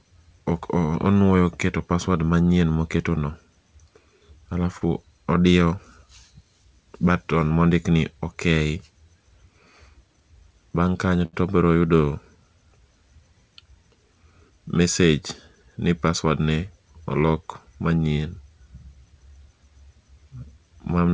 ok on, onwuoyo keto paswad manyien moketo no. Alafu odiyo baton mondikni ok. Bang' kanyo tobroyudo mesej ni paswadne olok manyien. Mano